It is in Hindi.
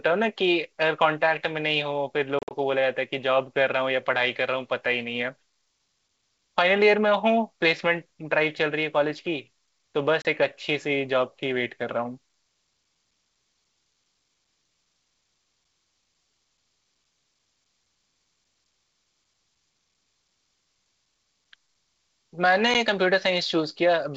हूँ ना कि अगर कांटेक्ट में नहीं हो फिर लोगों को बोला जाता है कि जॉब कर रहा हूँ या पढ़ाई कर रहा हूँ पता ही नहीं है फाइनल ईयर में हूँ प्लेसमेंट ड्राइव चल रही है कॉलेज की तो बस एक अच्छी सी जॉब की वेट कर रहा हूँ मैंने कंप्यूटर साइंस चूज किया अब